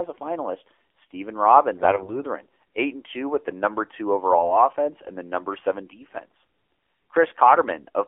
as a finalist, Stephen Robbins out of Lutheran, 8 and 2 with the number 2 overall offense and the number 7 defense. Chris Cotterman of